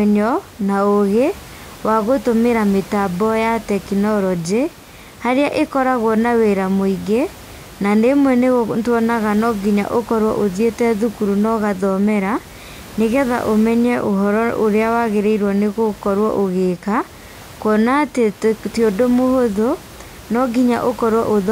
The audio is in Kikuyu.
ũmenyo na ũgĩ, wa gũtũmĩra mĩtambo ya tekinoronjĩ. Harĩa ĩkoragwo na wĩra mũingĩ, na rimwe nĩ tuonaga no ngĩnya ukorwo ũthiĩte thukuru na ũgathomera, nĩgetha ũmenye ũhoro ũrĩa wagĩrĩirwo nĩ gũkorwo ũgĩka, kuona atĩ ti ũndũ mũhũthũ, no nginya ũkorwo